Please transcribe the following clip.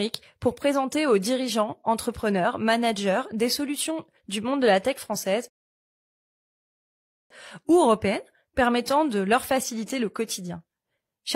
pour présenter aux dirigeants, entrepreneurs, managers des solutions du monde de la tech française ou européenne permettant de leur faciliter le quotidien. Chaque